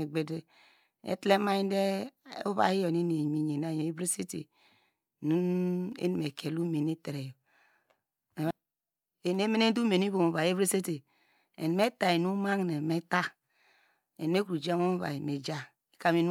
gbede, etlemate inuvro, inuvro, eni emeta umaii uyenvi evresite enu meta inu mahine meta enumekro jamu ovai meja kam inum